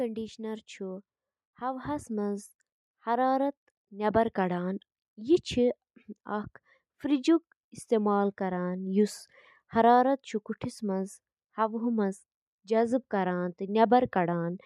Vacuum cleaner, یتھ صرف vacuum تہٕ ونان چِھ، چُھ اکھ یُتھ آلہ یُس قالینن تہٕ سخت فرشو پیٹھ گندگی تہٕ باقی ملبہٕ ہٹاونہٕ خاطرٕ سکشن تہٕ اکثر تحریک ہنٛد استعمال چُھ کران۔ ویکیوم کلینر، یِم گَرَن سۭتۍ سۭتۍ تجٲرتی ترتیبن منٛز تہِ